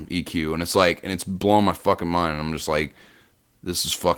EQ and it's like and it's blowing my fucking mind and I'm just like this is fucking